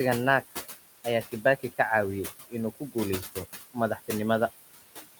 NARC ayaa Kibaki ka caawiyay inuu ku guuleysto madaxtinimada.